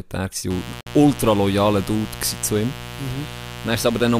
gewesen, ultra loyaler Dude zu ihm. Mhm. Dann ist es aber dann